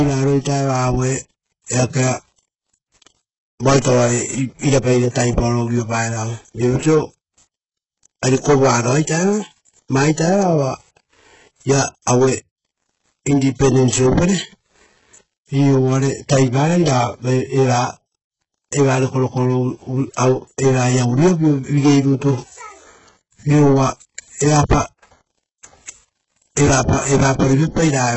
vivaro aita eva aue eakea vaoita oa ira pairara tavipaoro uriopa erao. Viapau oiso ari karoaroa ita eva, vaita eva oia aue independence oupere. Iuu oare taviparai ra eva eva rekokoko oro ia urio vio vigei rutu. Iu uva evapa evapa ruipapa ra